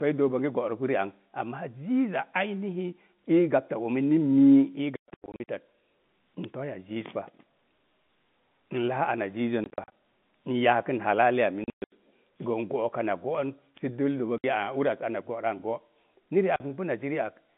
pa i dook bonge go'rə pu ri'an. Amaa ziiza ii gapta oomit ni mii ii gapta oomit faz, n ziizpa, na laa ana ziizən pa, n yaakən mindəz, go n go'ok ina go'on sə dəl doo bonge aa ana go'rə an go'. Ni ri'ak npu na ziri ak,